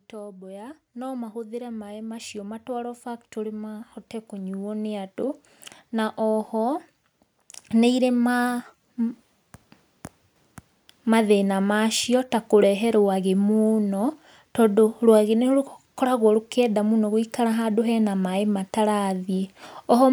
itomboya no mahũthĩre maĩ macĩo matwaro factory mahote kũnyuo nĩ andũ na oho nĩ irĩ mathĩna macio ta kũrehe rwagĩ mũno, tondũ rwage nĩrũkoragwo rũkĩenda mũno gũikara handũ hena maĩ matarathie. Oho